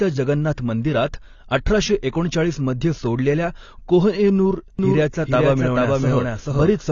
जगन्नाथ मंदिरात अठराशे एकोणचाळीस मध्ये सोडलेल्या कोह ए नूर हिऱ्याचा ताबा मिळवण्यासह बरीच